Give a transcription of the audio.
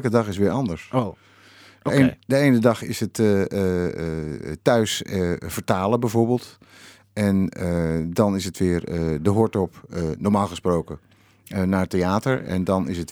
dag is weer anders. Oh. de ene dag is het eh, eh, eh, thuis vertalen bijvoorbeeld. En dan is het weer de hortop, normaal gesproken, naar theater. En dan is het